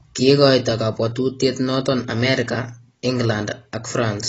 Kikoito kabwatutiet noton Amerika, England ak France